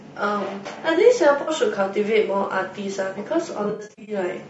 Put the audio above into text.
um I think Singapore should cultivate more artists ah because honestly like